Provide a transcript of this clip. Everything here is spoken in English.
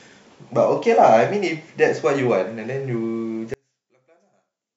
but okay lah I mean if that's what you want and then you just plant plant ah